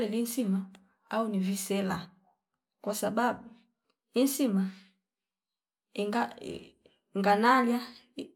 oleli linsima au nivi sela kwasababu insima inga nganala